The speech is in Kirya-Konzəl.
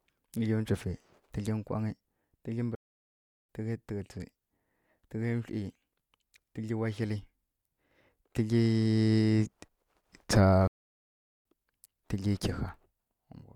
tǝgli nchwufi tǝgli nkwangyi tǝgli tǝgli wkli tǝgli wahili tǝgli tsa tǝgli ki ha.